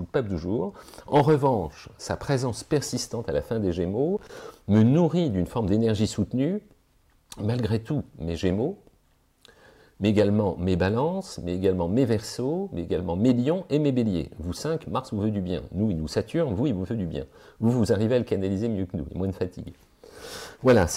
pas toujours. En revanche, sa présence persistante à la fin des Gémeaux me nourrit d'une forme d'énergie soutenue, malgré tout, mes Gémeaux, mais également mes balances, mais également mes versos, mais également mes lions et mes béliers. Vous cinq, Mars vous veut du bien. Nous, il nous sature, vous, il vous veut du bien. Vous, vous arrivez à le canaliser mieux que nous, et moins de fatigue. Voilà, c'est